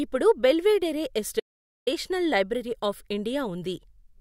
ఇప్పుడు బెల్వెడెరే ఎస్టేట్లో national library of India ఉంది.